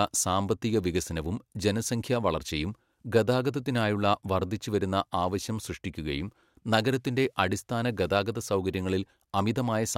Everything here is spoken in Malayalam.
സാമ്പത്തിക വികസനവും ജനസംഖ്യാ വളർച്ചയും, ഗതാഗതത്തിനായുള്ള വർദ്ധിച്ചുവരുന്ന ആവശ്യം സൃഷ്ടിക്കുകയും, നഗരത്തിന്റെ അടിസ്ഥാന ഗതാഗത സൗകര്യങ്ങളിൽ അമിതമായ